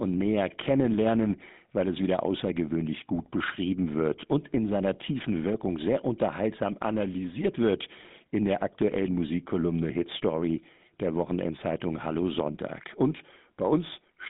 und näher kennenlernen, weil es wieder außergewöhnlich gut beschrieben wird und in seiner tiefen Wirkung sehr unterhaltsam analysiert wird in der aktuellen Musikkolumne Hit Story der Wochenendzeitung Hallo Sonntag. Und bei uns